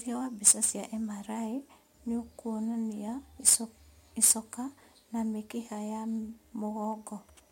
wa mbica cia MRI nĩũkuonania icoka na mĩkiha ya mũgongo